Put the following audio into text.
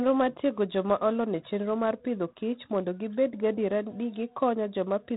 mar tiego joma olony e chenro mar Agriculture and Food mondo gibed gadier ni gikonyo joma Agriculture